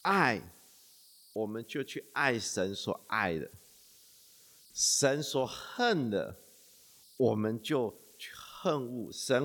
爱？”我们就去爱神所爱的，神所恨的，我们就去恨恶。神